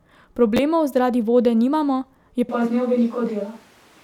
Problemov zaradi vode nimamo, je pa z njo veliko dela.